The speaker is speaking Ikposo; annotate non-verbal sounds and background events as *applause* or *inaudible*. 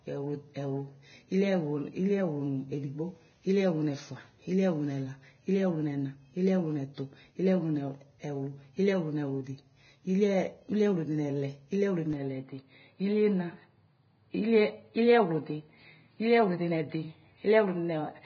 iliena nɛlɛdɩ iliɛtʋ iliɛrʋ nedigbo iliɛtʋ nɛfʋa ikiɛtʋ nɛla iliɛtʋ nɛna iliɛtʋ nɛtʋ iliɛtʋ nɛwlʋ iliɛtʋ nɛwlʋdɩ ilietʋ nɛlɛ iliɛtʋ nɛlɛdɩ iliɛwlʋ *hesitation* iliɛwlʋ nedigbo iliɛwlʋ nɛfʋa iliɛwlʋ nɛla iliɛwlʋ nɛnɛ iliɛwlʋ nɛtʋ iliɛwlʋ nɛwlʋ iiiɛwlʋ nɛwlʋdɩ iliɛwlʋ nɛlɛ iliɛwlʋ nɛlɛdɩ iliena *confusion* iliɛwlʋdɩ iliɛwlʋdɩ nɛdɩ iliɛwlʋdɩ nɛfʋa